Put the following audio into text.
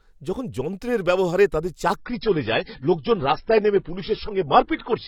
যখন যন্ত্রের ব্যবহারে তাদের চাকরি চলে যায়, লোকজন রাস্তায় নেমে পুলিশের সঙ্গে মারপিট করেছিল।